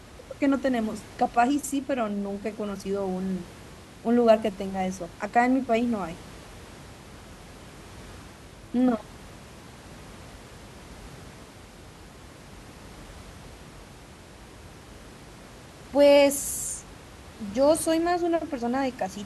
creo que no tenemos, capaz y sí, pero nunca he conocido un, un lugar que tenga eso. Acá en mi país no hay. No, pues yo soy más una persona de casita,